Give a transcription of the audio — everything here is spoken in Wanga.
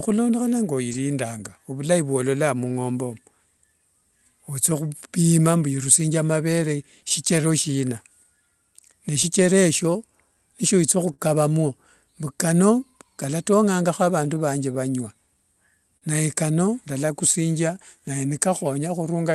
hulondokhana ngo irindanga ovulayi vololanga mung'ombe omo, witsohupima mbu irushingya mavere shichero shina, neshichero esho nishowitsa khukavamwo mbu kano kalatong'anga vandu vange vanywa naye kano ndalakusingya naye nikahonya khurunga